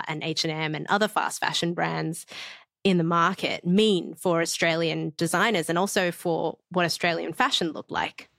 and H&M and other fast fashion brands in the market mean for Australian designers and also for what Australian fashion looked like?